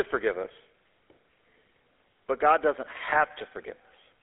forgive us, but God doesn't have to forgive us.